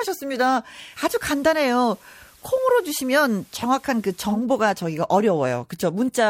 하셨습니다. 아주 간단해요. 콩으로 주시면 정확한 그 정보가 저희가 어려워요. 그쵸? 문자가